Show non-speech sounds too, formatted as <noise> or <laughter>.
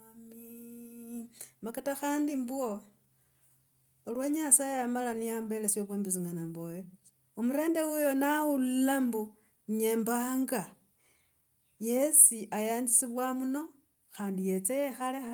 mwami, ma kata khandi mbwo, bwo nyasaye yamala niyambelesia vwami singana mb <hesitation> omurende uyo naula ombu, nyembanga yesi ayanzisiwa muno, khandi yetse yekhale